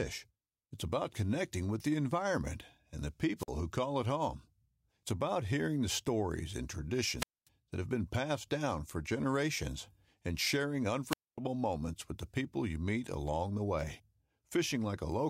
it's about connecting with the environment and the people who call it home. It's about hearing the stories and traditions that have been passed down for generations and sharing unforgettable moments with the people you meet along the way. Fishing like a